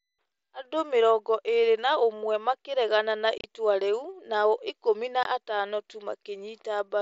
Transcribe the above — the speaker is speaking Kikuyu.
Andũ mĩrongo ĩrĩ na ũmwe makĩregana na itua rĩu nao ikũmi na atano tu makĩnyita mbaru.